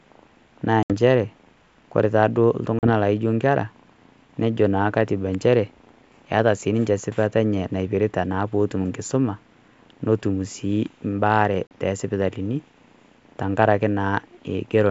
naa nchere Kore taa duo inkera, nejo naa Katiba nchere, eata naa sininche esipata naa enye pee epuo atum enkisuma, netum sii mbaare tosipitalini, tenkaraki naa eigero